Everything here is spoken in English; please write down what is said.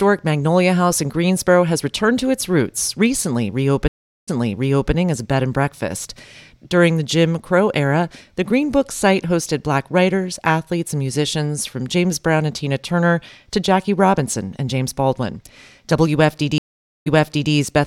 Magnolia House in Greensboro has returned to its roots, recently reopening as a bed and breakfast. During the Jim Crow era, the Green Book site hosted black writers, athletes, and musicians from James Brown and Tina Turner to Jackie Robinson and James Baldwin. WFDD's